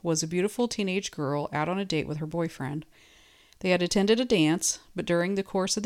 was a beautiful teenage girl out on a date with her boyfriend. They had attended a dance, but during the course of